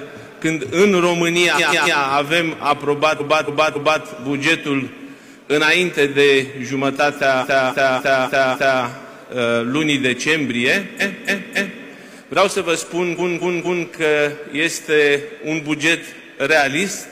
când în România avem aprobat bugetul înainte de jumătatea uh, lunii decembrie, vreau să vă spun că este un buget realist,